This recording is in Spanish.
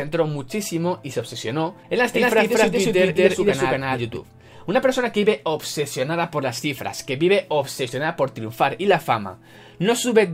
centró muchísimo y se obsesionó en las cifras de su Twitter y de su canal de YouTube. Una persona que vive obsesionada por las cifras, que vive obsesionada por triunfar y la fama, no sube